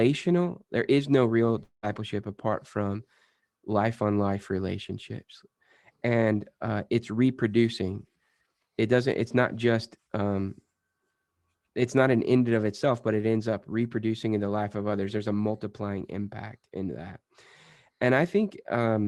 relational there is no real discipleship apart from life on life relationships and uh, it's reproducing it doesn't it's not just um, it's not an end of itself, but it ends up reproducing in the life of others. There's a multiplying impact in that. And I think, um,